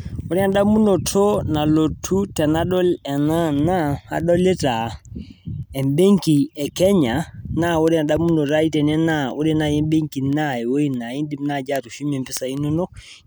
Wore endamunoto nalotu tenadol ena naa kadolita embenki e Kenya naa wore endamunoto ai tene naa wore naai ebenki naa ewoji niidim atushumie impisai inonok,